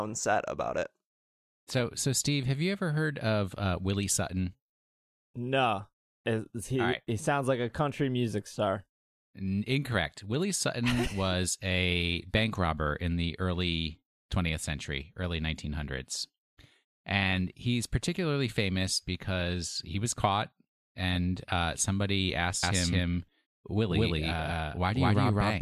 downset about it. So, so Steve, have you ever heard of uh, Willie Sutton? No, is, is he, right. he sounds like a country music star. Incorrect. Willie Sutton was a bank robber in the early 20th century, early 1900s. And he's particularly famous because he was caught and uh, somebody asked him, Willie, uh, why do you rob